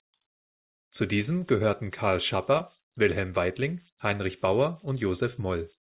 Zu diesem gehörten Karl Schapper, Wilhelm Weitling, Heinrich Bauer und Joseph Moll.